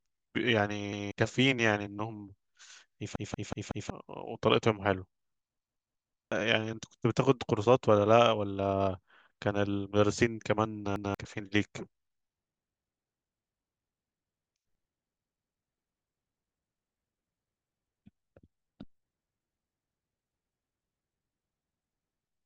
ب- يعني كافيين يعني انهم يفهموني آه، وطريقتهم حلوة وانت آه، يعني انت كنت بتاخد كورسات ولا لا ولا كان المدرسين كمان آه، كافيين ليك